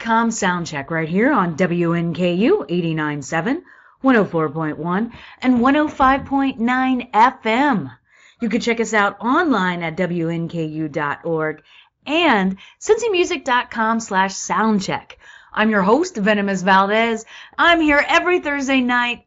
Soundcheck right here on WNKU 89.7, 104.1, and 105.9 FM. You can check us out online at WNKU.org and CincyMusic.com slash soundcheck. I'm your host, Venomous Valdez. I'm here every Thursday night